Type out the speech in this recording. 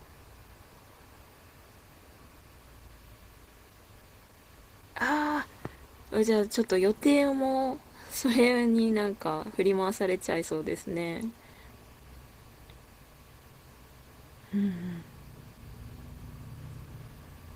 ああじゃあちょっと予定もそれになんか振り回されちゃいそうですね